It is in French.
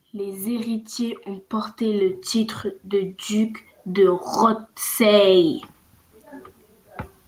Les héritiers ont porté le titre de duc de Rothesay.